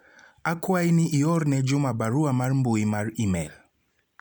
akwayi ni ior ne Juma barua mar mbui mar email